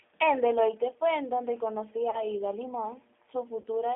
En Deloitte fue en donde conoció Aida Limón, su futura